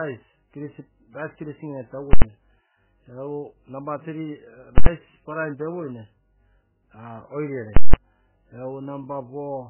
rice, rice kilising etaguene, egu namba three prine peguine aa oil riere, egu namba four